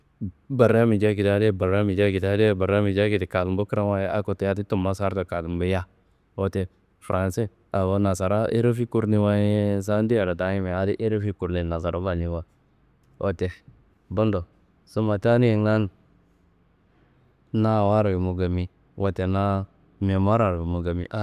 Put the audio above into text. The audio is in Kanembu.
baramij akedia adiye, baramij akedi adiye, baramij akedi kanumbu kranwa akoti adi tumma sartu kanumbuya. Wote, franse awo nasara RFI kurnuyi wayi san dearo dangimia adi RFI kurnuyi nasara fanuyiwa. Wote, bundo summa taniyangan na awowaro yumu gami, wote na memuwarro yumu gami, a